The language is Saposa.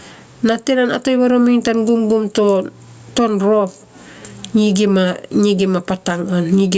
nat tiya a ton varomanyi tan gum to ton rof. Nyi gima patan on,